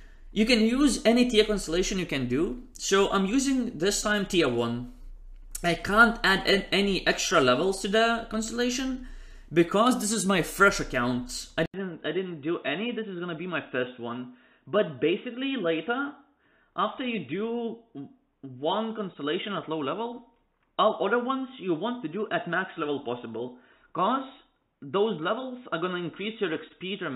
You can use any tier constellation you can do, so I'm using this time tier 1. I can't add any extra levels to the constellation because this is my fresh account. I didn't I didn't do any, this is gonna be my first one. But basically later, after you do one constellation at low level, all other ones you want to do at max level possible, cause those levels are gonna increase your XP